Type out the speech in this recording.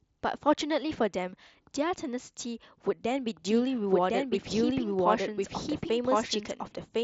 but fortunately for them their tenacity would then be duly rewarded with heaping portions of the famous chicken